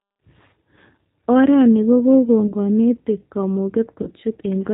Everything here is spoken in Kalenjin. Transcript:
Oret ni kokon konetik komuget kochut eng